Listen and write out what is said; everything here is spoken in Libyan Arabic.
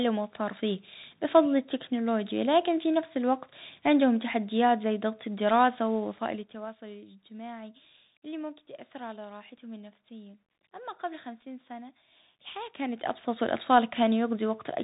عندهم أكتر تكنولوجيا ورفاهية